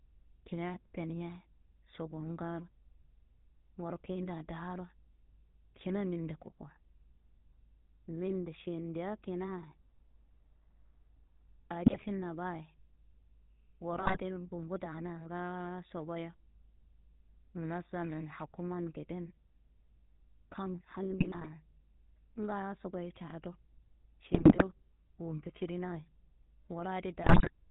Kilia tenia sobongaro nguro keyendea daaro kina minde kuko. Minde šendea kinaa aa jefinna baaye nguro adin gumbu daana ngaaso goyo munazama n Hakuma n ngede n. Kam hal ngilan ngaaso goyo caradu šendiro gumbu cedinayi nguro adi daa